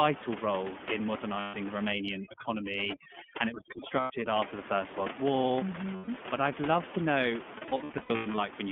vital role in modernizing the Romanian economy and it was constructed after the First World War. Mm-hmm. But I'd love to know what was the building like when you